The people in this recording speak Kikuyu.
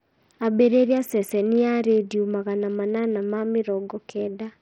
ambĩrĩria ceceni ya rĩndiũ magana manana ma mĩrongo kenda